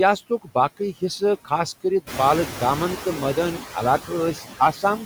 رِیاستُک باقی حِصہٕ ، خاص کٔرِتھ بالہٕ دامن تہٕ مٲدٲنی عَلاقہٕ ٲسۍ آسام